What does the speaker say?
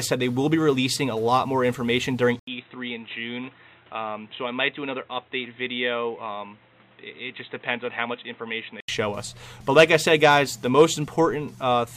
said, they will be releasing a lot more information during E3 in June. Um, so I might do another update video. Um, it just depends on how much information they show us. But like I said, guys, the most important uh,